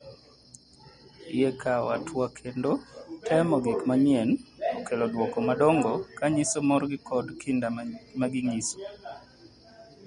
Yie kawo atua kendo temo gik manyien okelo duoko madongo kanyiso morgi kod kinda maginyiso.